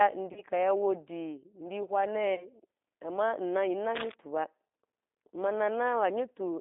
ndi ka’ wodi ndi hwa nai ama nna yín na wa nyutu ba mma nana ba a nyutu